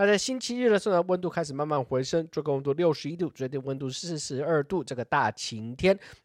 那在星期日的时候呢，温度开始慢慢回升，最高温度六十一度，最低温度四十二度，这个大晴天，